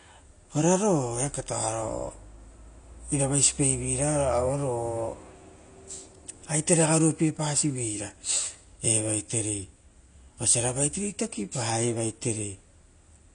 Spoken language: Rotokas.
ora ro eaketo ro eravaisipaiveira osio auoro aiherea ragai oriopiepa siveira evaitei osiora vaitere tokipa evaitere